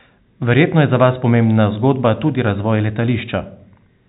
Verjetno je za vas pomembna zgodba tudi razvoj letališča?